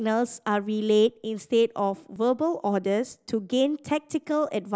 signals are relayed instead of verbal orders to gain tactical